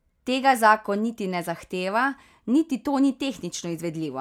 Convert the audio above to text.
Tega zakon niti ne zahteva niti to ni tehnično izvedljivo.